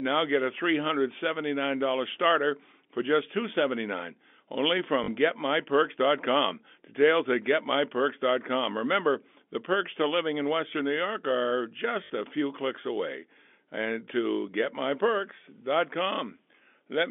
now, get a $379 starter for just $279 only from getmyperks.com. Details at getmyperks.com. Remember, the perks to living in Western New York are just a few clicks away. And to getmyperks.com. Let